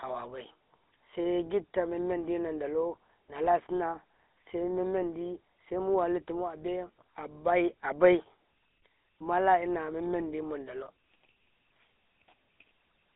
wabai segitta memman di nana dilao nalasina se memman di semu walatumu abe aibai ma la ina memmandi munda lau.